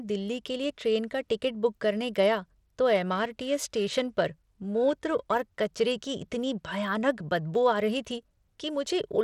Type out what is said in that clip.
दिल्ली के लिए ट्रेन का टिकट बुक करने गया तो एम.आर.टी.एस. स्टेशन पर मूत्र और कचरे की इतनी भयानक बदबू आ रही थी कि मुझे